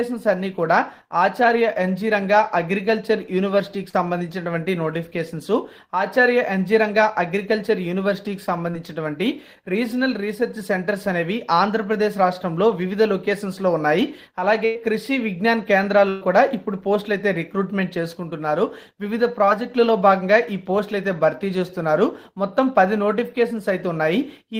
అన్నీ కూడా ఆచార్య ఎన్జీరంగా అగ్రికల్చర్ యూనివర్సిటీకి సంబంధించినటువంటి నోటిఫికేషన్స్ ఆచార్య ఎన్జీరంగా అగ్రికల్చర్ యూనివర్సిటీకి సంబంధించినటువంటి రీజనల్ రీసెర్చ్ సెంటర్స్ అనేవి ఆంధ్రప్రదేశ్ రాష్ట్రంలో వివిధ లొకేషన్స్లో ఉన్నాయి అలాగే కృషి విజ్ఞాన్ కేంద్రాల్లో కూడా ఇప్పుడు పోస్టులు అయితే రిక్రూట్మెంట్ చేసుకుంటున్నారు వివిధ ప్రాజెక్టులలో భాగంగా ఈ పోస్టులు అయితే భర్తీ చేస్తున్నారు మొత్తం పది నోటిఫికేషన్స్ అయితే ఉన్నాయి ఈ